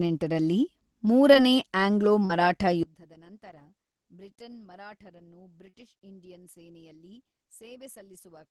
ಹದಿನೆಂಟರಲ್ಲಿ ಮೂರನೇ ಆಂಗ್ಲೋ-ಮರಾಠ ಯುದ್ಧದ ನಂತರ, ಬ್ರಿಟನ್ ಮರಾಠರನ್ನು ಬ್ರಿಟಿಷ್ ಇಂಡಿಯನ್ ಸೇನೆಯಲ್ಲಿ ಸೇವೆ ಸಲ್ಲಿಸುವ ಕ್ಷತ್ರಿಯ